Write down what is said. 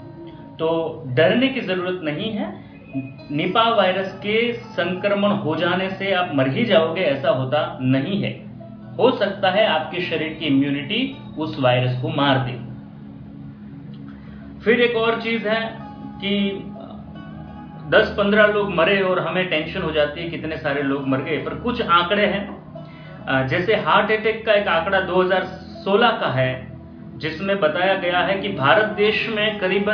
तो डरने की ज़रूरत नहीं है निपा वायरस के संक्रमण हो जाने से आप मर ही जाओगे ऐसा होता नहीं है हो सकता है आपके शरीर की इम्यूनिटी उस वायरस को मार दे फिर एक और चीज़ है कि दस पंद्रह लोग मरे और हमें टेंशन हो जाती है कितने सारे लोग मर गए पर कुछ आंकड़े हैं जैसे हार्ट अटैक का एक आंकड़ा 2016 का है जिसमें बताया गया है कि भारत देश में करीबन